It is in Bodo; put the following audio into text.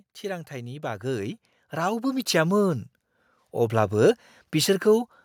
थिरांथायनि बागै रावबो मिथियामोन, अब्लाबो बिसोरखौ